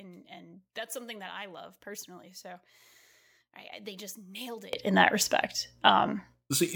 and and that's something that I love personally. So I, they just nailed it in that respect. Um, so, so,